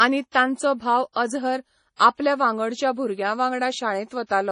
आनी तांचो भाव अजहरआपल्या वांगडच्या भुरग्यां वांगडा शाळेंत वतालो.